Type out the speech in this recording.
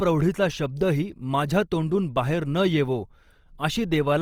आत्मप्रौढीचा शब्दही माझ्या तोंडून बाहेर न येवो, अशी देवाला